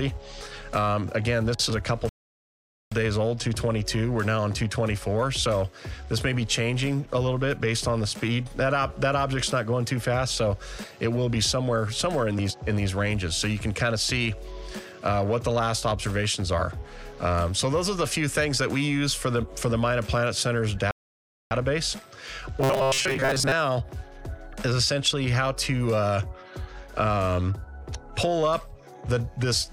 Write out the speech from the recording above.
Um, again, this is a couple days old, 222. We're now on 224, so this may be changing a little bit based on the speed. That op- that object's not going too fast, so it will be somewhere somewhere in these in these ranges. So you can kind of see uh, what the last observations are. Um, so those are the few things that we use for the for the Minor Planet Center's database. What I want to show you guys now is essentially how to uh, um, pull up the this